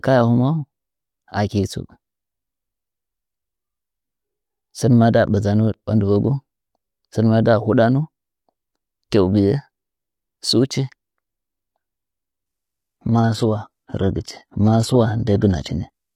kaaia hɨmwau aki tsu sɚn ma nda ɓɨzaanu sɨkogu sɚ ma nda huɨanu tegɨyeu suuchi ma su’wa rɚgɨchi ma su’wa ndɨ gɨna chi ni